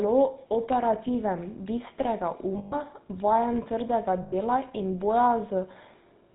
operativen, bistrega vajen trdega dela in boja z